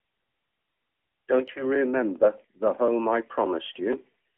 Don't you remember the home I promised you?